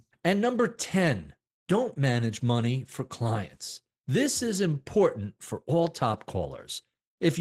And number 10, don't manage money for clients. This is important for all top callers. If